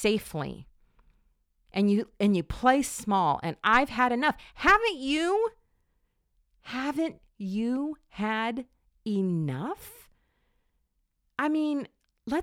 safely. And you and you play small and I've had enough. Haven't you? Haven't you had enough? I mean,